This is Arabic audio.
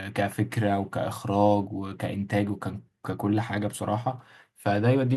وكفكرة وكإخراج وكإنتاج وككل حاجة بصراحة فده يوديني